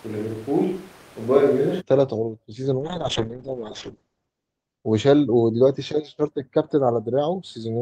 وليفربول وبايرن ميونخ ثلاث عروض في سيزون واحد عشان يفضل مع وشال ودلوقتي شال شارة الكابتن على دراعه سيزونين